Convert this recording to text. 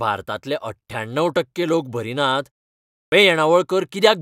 भारतांतले अठ्ठ्याणव टक्के लोक भरिनात, हांवें येणावळ कर कित्याक